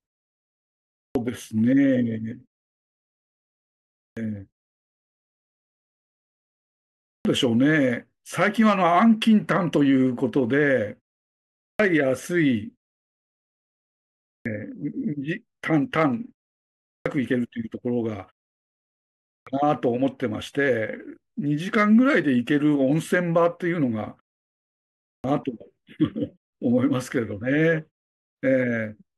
うですね。ーでしょうね。最近はあの、安近短ということで、い、安い、ー、み短、短、くいけるというところがなと思ってまして、2時間ぐらいで行ける温泉場っていうのがなと 思いますけれどね。えー